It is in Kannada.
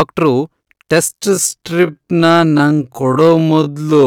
ಡಾಕ್ಟ್ರು ಟೆಸ್ಟ್ ಸ್ಟ್ರಿಪ್ನ ನಂಗ್ ಕೊಡೋ ಮೊದ್ಲು